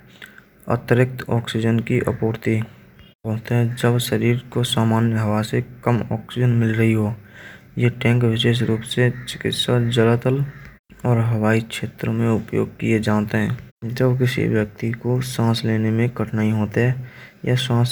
अतिरिक्त ऑक्सीजन की आपूर्ति होते हैं। जब शरीर को सामान्य हवा से कम ऑक्सीजन मिल रही हो। यह टैंक विशेष रूप से चिकित्सा जरूरतल और हवाई क्षेत्रों में उपयोग किये जाते हैं। जब विशेष व्यक्ति को सांस लेने में कठिनाई होती है या सांस